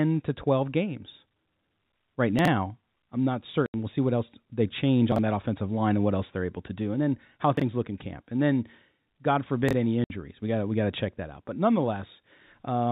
to twelve games right now. I'm not certain. We'll see what else they change on that offensive line and what else they're able to do, and then how things look in camp, and then God forbid any injuries. We got we got to check that out. But nonetheless, um,